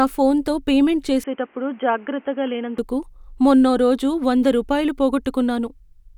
ఫోన్తో పేమెంట్ చేసేటప్పుడు జాగ్రత్తగా లేనందుకు మొన్నోరోజు వంద రూపాయలు పోగొట్టుకున్నాను.